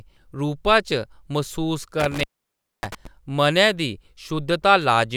रूपा च मसूस मनै दी शुद्धता लाजमी